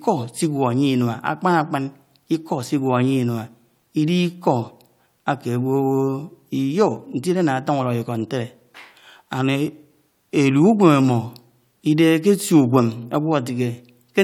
iko̱ nśigwo̱ àye kè ínua akpanḱpan ìdehe iko̱ ake àgwo̱ àgwo̱ àwo̱ho̱ n̄side ĺa atan úlo̱ iko̱ ntele èlu ugwom àmo̱ idehe akesio úgwen àywo̱ àti ké iḱe